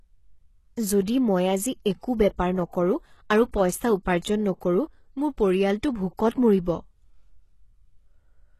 যদি মই আজি একো বেপাৰ নকৰো আৰু পইচা উপাৰ্জন নকৰো মোৰ পৰিয়ালটো ভোকত মৰিব।